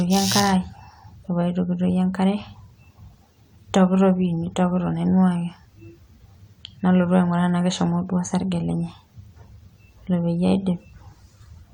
enkare ore pee aitokitokie enkare ,nainuaaki nalotu ainguraa tena keishoyo duo orsarge naitayu